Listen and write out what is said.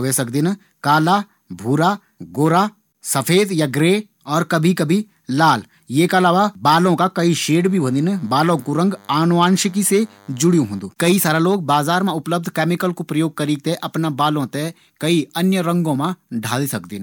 ह्वे सकदिन। काला, भूरा, गोरा सफ़ेद या ग्रे और कभी कभी लाल। येका अलावा बालों का शेड भी होंदिन। बालों कू रंग आनुवाँशिकी से जुड़यु होंदु। लोग बाजार मा उपलब्ध कैमिकलों का माध्यम से अपना बालों थें कै भी रंग मा ढाली सकदिन।